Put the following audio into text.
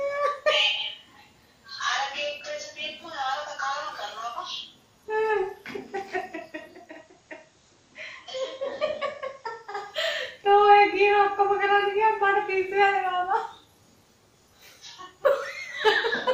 ඔක්කොම කරන්න ගියම මට පිස්සු හැදෙනවා මම.